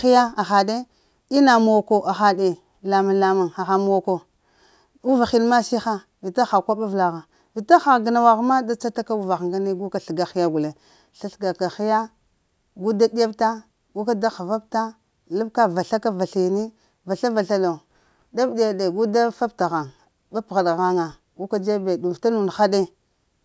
hiya hahaɗe ina moko hahaɗe lamuŋ-lamuŋ haha moko uvahin ma siha, vita haha gnawagh ma da tsata ka uvagh ŋgane gu ka sləga hiya guleŋ, slasləga ka hiya guda ɗiyapta gu ka da həvapta labka vasla ka raslini vasla-vasla lo ɗab ɗiya ɗe guda fa t'ghaŋ papəghaɗ ghaza, guka dzebe, vita nunəha ɗe